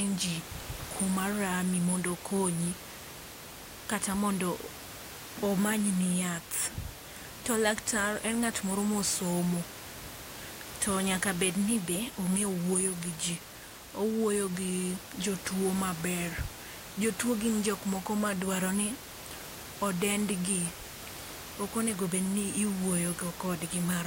openji kuma rami mondo okonyi kata mondo omanyni yath . To laktar en ng'at moro mosomo to nyaka bed ni be ong'e wuoyo gi jii owuoyo gi jotuo maber. Jotuo gin jok moko madwaro ni odendgi , okonego bed gi iwuoyo kodgi